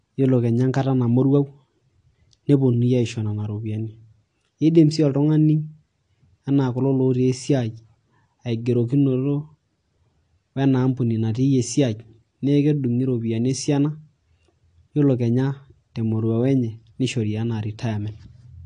yiolo kenya enkata namworuau , neponuni aisho nena ropiyiani .Idimsii oltungani anaa kulo ltotii esiai aigerokinoto wena aampuni naatiyie esiai , niaku kedungi iropiyiani esiana ore kenya te moruao enye nishori anaa retirement.